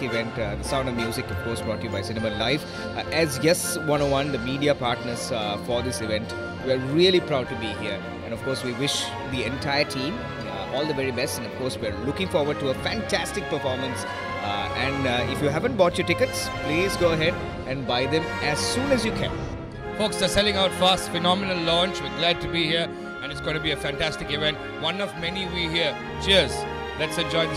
event. Uh, the Sound of Music, of course, brought to you by Cinnamon Life. Uh, as Yes 101, the media partners uh, for this event, we're really proud to be here. And of course, we wish the entire team all the very best. And of course, we're looking forward to a fantastic performance uh, and uh, if you haven't bought your tickets, please go ahead and buy them as soon as you can. Folks, they're selling out fast. Phenomenal launch. We're glad to be hear, and it's going to be a fantastic event. One of many we here. Cheers. Let's enjoy this